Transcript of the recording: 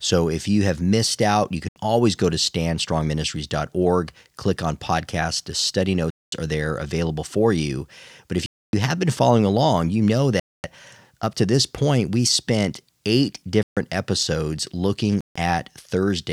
So if you have missed out, you can always go to standstrongministries.org, click on podcast. The study notes are there available for you. But if you have been following along, you know that up to this point, we spent eight different episodes looking at Thursday